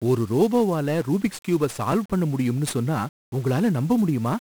ஒரு ரோபோவால ரூபிக்ஸ் கியூப சால்வ் பண்ண முடியும்னு சொன்னா உங்களால நம்ப முடியுமா?